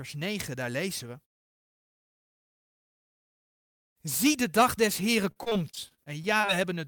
vers 9, daar lezen we. Zie de dag des Heren komt. En ja, we hebben het